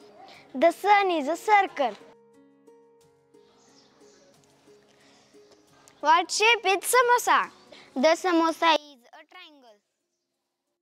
The sun is a circle. What shape is samosa? The samosa is a triangle.